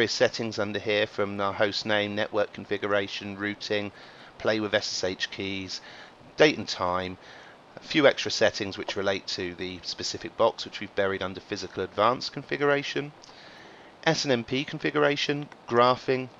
settings under here from our host name, network configuration, routing, play with SSH keys, date and time, a few extra settings which relate to the specific box which we've buried under physical advanced configuration, SNMP configuration, graphing,